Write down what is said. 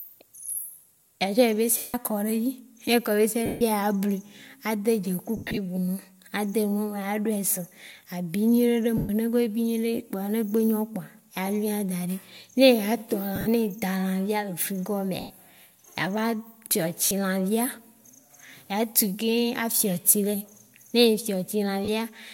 a tsɔ ebesea kɔɖe edzi, ne ekɔ ebesea edzia ya blui a de dze ku cube nu. A deme a ɖɔe se a bi nyuiɖe ɖe Ne ebe bi nyuiɖe kpɔa ne gbe nyɔ kpɔa alɔe a daɖe. Ne eya tɔ lã ne eda lãvia le frigo a mea a va tsɔ tsi lãvia ya tu kle afiɔ tsi ɖe. Ne efiɔ tsi lãvia